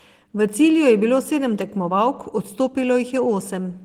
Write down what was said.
V cilju je bilo sedem tekmovalk, odstopilo jih je osem.